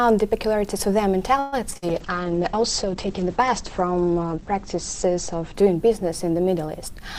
on the peculiarities of their mentality and also taking the best from uh, practices of doing business in the Middle East.